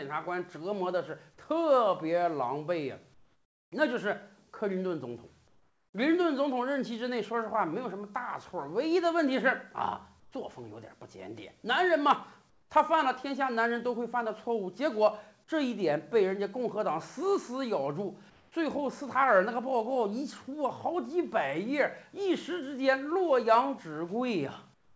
察官折磨的是特别狼狈呀，那就是克林顿总统。林顿总统任期之内，说实话没有什么大错，唯一的问题是啊，作风有点不检点。男人嘛，他犯了天下男人都会犯的错误，结果。这一点被人家共和党死死咬住，最后斯塔尔那个报告一出，好几百页，一时之间洛阳纸贵呀。